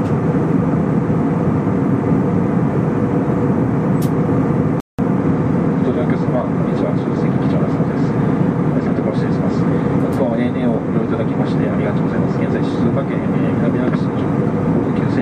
上京様、こんにちは、出席貴のなさです。皆さんとご失礼します。今は ANA をご利用いただきましてありがとうございます。現在、静岡県、え南アルプスの上空